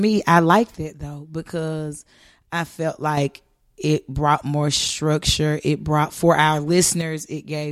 me, I liked it though because I felt like it brought more structure. It brought for our listeners, it gave